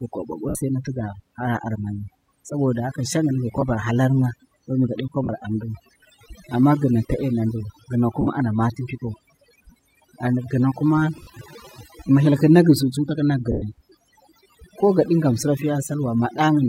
ga kwa bwa kosai nati ga hara ar malni saboda haka shanyini ga kwabara halalnga wami gade kwa bara amdiwa ama gina tadenan ndirwa gina kuma ana matim pikuwa an gina kuma mi hyel kinalagi tsu tak nagi ginanni ko gadi mga msira fiya salwa madayinni